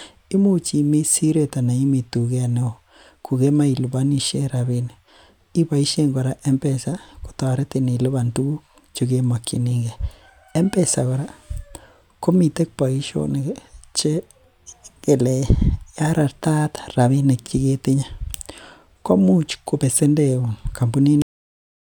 imuch imii sireet anan imii tugeet neo kogemoe ilubonishen rabinik iboishen koraa mpesa toretin ilibaan tuguk chegemokyinigee, mpesa koraa komiten boishonik iih chekele karartaat rabinik chegetinye komuch kobesendeuu kompuniit